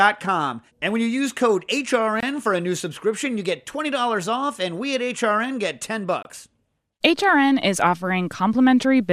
E.com. And when you use code HRN for a new subscription, you get $20 off, and we at HRN get 10 bucks. HRN is offering complimentary